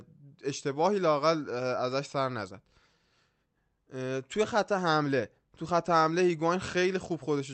اشتباهی لاقل ازش سر نزد توی خط حمله تو خط حمله هیگوان خیلی خوب خودش رو